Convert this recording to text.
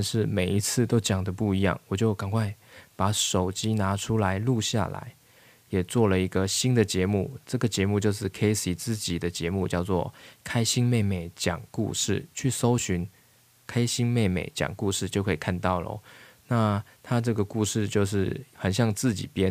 是每一次都讲的不一样。我就赶快把手机拿出来录下来，也做了一个新的节目。这个节目就是 Casey 自己的节目，叫做《开心妹妹讲故事》。去搜寻《开心妹妹讲故事》就可以看到了。那他这个故事就是很像自己编